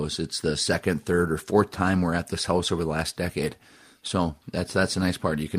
it's the second, third, or fourth time we're at this house over the last decade so that's that's a nice part. You can